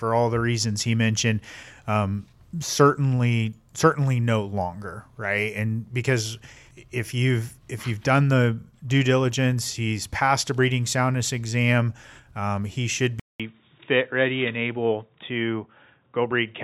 for all the reasons he mentioned. Um, certainly certainly no longer, right? And because if you've if you've done the due diligence, he's passed a breeding soundness exam. Um, he should be fit, ready, and able to go breed